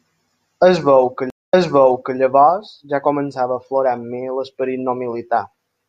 Es veu que llavors ja començava a aflorar en mi l'esperit no militar.